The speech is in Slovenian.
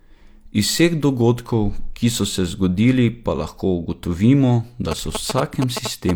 Iz vseh dogodkov, ki so se zgodili, pa lahko ugotovimo, da so v vsakem sistemu